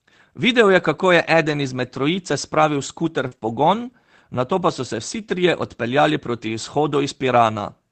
Videl je, kako je eden izmed trojice spravil skuter v pogon, nato pa so se vsi trije odpeljali proti izhodu iz Pirana.